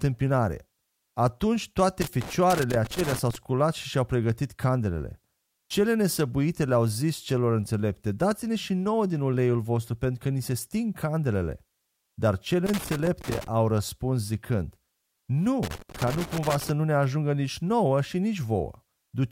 întâmpinare. Atunci toate fecioarele acelea s-au sculat și și-au pregătit candelele. Cele nesăbuite le-au zis celor înțelepte, dați-ne și nouă din uleiul vostru, pentru că ni se sting candelele. Dar cele înțelepte au răspuns zicând, nu, ca nu cumva să nu ne ajungă nici nouă și nici vouă.